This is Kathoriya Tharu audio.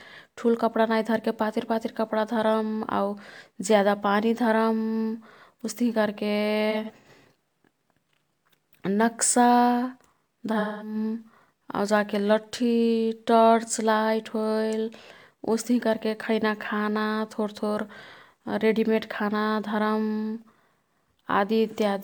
ठुल कपडा नाई धरके पातिर पातिर कपडा धरम आउ ज्यादा पानी धरम। उस्तिही कर्के नक्सा धरम आउ जाके लठ्ठी, टर्च लाईट होएल उस्तिही कर्के खैना खाना थोर थोर, रेडीमेड खाना धरम आदि इत्यादी